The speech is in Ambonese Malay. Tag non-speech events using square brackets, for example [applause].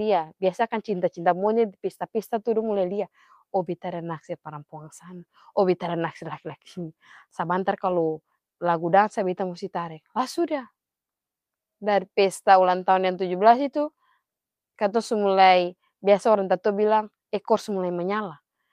lia, biasakan cinta-cinta monyet di pesta-pesta tuh dong mulai lia oh beta ada naksir parampuang sana, oh beta ada naksir laki-laki sini sabantar kalu lagu dansa beta musti tarek [hesitation] suda dari pesta ulang tahun yang tuju blas itu katong su mulai biasa orang tatua bilang ekor sumulai manyala